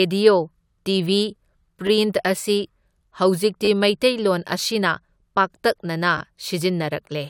Radio TV print ꯑꯁꯤ ꯍꯧꯖꯤꯛꯇꯤ ꯃꯩꯇꯩꯂꯣꯟ ꯑꯁꯤꯅ ꯄꯥꯛꯇꯛꯅꯅ ꯁꯤꯖꯤꯟꯅꯔꯛꯂꯦ꯫